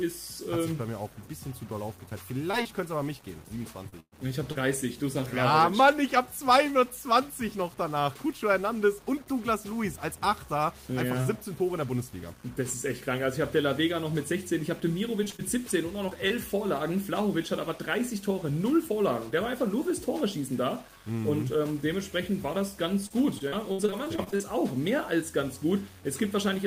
ist. Ähm, Hat sich ähm, bei mir auch ein bisschen zu doll aufgeteilt. Vielleicht könnte es aber mich gehen. 27. Ich habe 30, du sagst Ja, Gravic. Mann, ich habe 220 noch danach. Cucho Hernandez und Douglas Luis als Achter. Einfach ja. 17 Tore in der Bundesliga. Das ist echt krank. Also ich habe De La Vega noch mit 16, ich habe Demirovic mit 17 und auch noch 11 Vorlagen. Flahovic hat aber 30 Tore, 0 Vorlagen. Der war einfach nur fürs Tore schießen da. Mhm. Und ähm, dementsprechend war das ganz gut. Ja, Unsere Mannschaft ist auch mehr als ganz gut. Es gibt wahrscheinlich